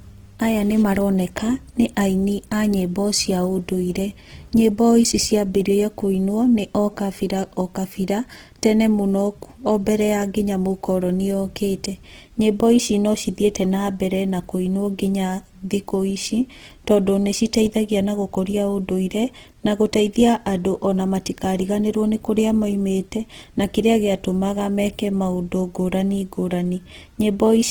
Aya nĩ maroneka nĩ aini a nyĩmbo cia ũndũire. Nyĩmbo ici ciambirie kũinwo nĩ o kabira o kabira tene mũno o mbere ya nginya mũkoroni okĩte. Nyĩmbo ici no cithiĩte na mbere na kũinwo nginya thikũ ici, tondũ nĩ citeithagia na gũkũria ũndũire na gũteithia andũ ona matikariganĩrwo nĩ kurĩa moimĩte, na kĩrĩa gĩatũmaga meke maũndũ ngũrani ngũrani. Nyĩmbo